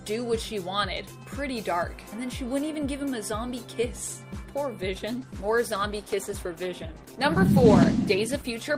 do what she wanted. Pretty dark. And then she wouldn't even give him a zombie kiss. Poor Vision. More zombie kisses for Vision. Number four, Days of Future